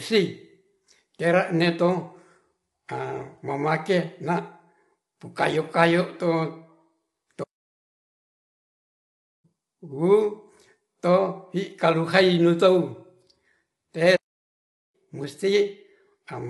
bersih keraneto mamake na pukayo-kayo to-totimai wuu tohikkalukai notou teleni mustie